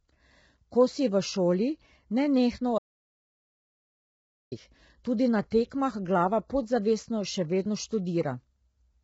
Ko si v šoli, nenehno tudi na tekmah glava podzavestno še vedno študira.